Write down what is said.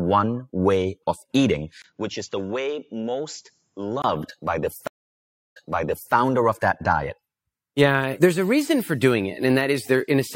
one way of eating, which is the way most loved by the founder of that diet. Yeah, there's a reason for doing it. And that is they're, in a